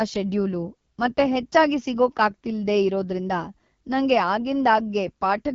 schedule ಮತ್ತೆ ಹೆಚ್ಚಾಗಿ ಸಿಗೋಕಾಗ್ತಿಲ್ದೇ ಇರೋದ್ರಿಂದ ನಂಗೆ ಆಗಿಂದಾಗ್ಗೆ ಪಾಠಗಳ್ನ